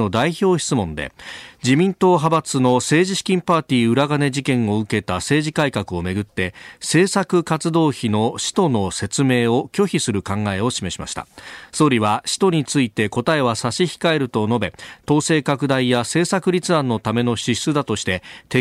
の代表質問で自民党派閥の政治資金パーティー裏金事件を受けた政治改革をめぐって政策活動費の使途の説明を拒否する考えを示しました総理は使途について答えは差し控えると述べ統制拡大や政策立案のための支出だとして適